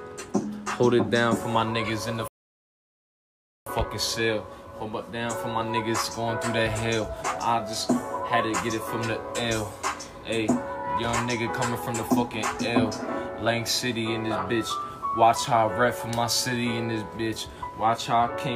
Hold it down for my niggas in the fucking cell. Hold it down for my niggas going through that hell. I just had to get it from the L. Hey, young nigga coming from the fucking L. Lang City in this bitch. Watch how I rap for my city in this bitch. Watch how I came